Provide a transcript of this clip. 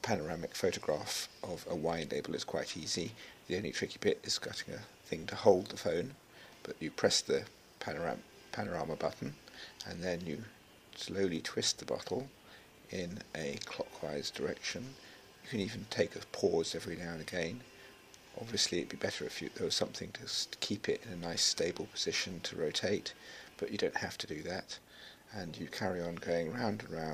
panoramic photograph of a wine label is quite easy. The only tricky bit is getting a thing to hold the phone, but you press the panoram panorama button and then you slowly twist the bottle in a clockwise direction. You can even take a pause every now and again. Obviously it'd be better if you, there was something to keep it in a nice stable position to rotate, but you don't have to do that. And you carry on going round and